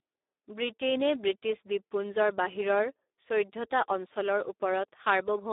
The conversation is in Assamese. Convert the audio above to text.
ব্ৰিটেইনে ব্ৰিটিছ দ্বীপপুঞ্জৰ বাহিৰৰ চৈধ্যটা অঞ্চলৰ ওপৰত সাৰ্বভৌমত্ব